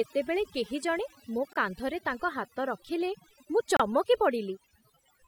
ଯେତେବେଳେ କେହିଜଣେ ମୋ କାନ୍ଧରେ ତାଙ୍କ ହାତ ରଖିଲେ, ମୁଁ ଚମକି ପଡ଼ିଲି।